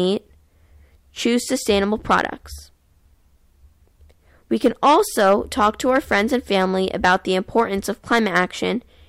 meat, choose sustainable products. We can also talk to our friends and family about the importance of climate action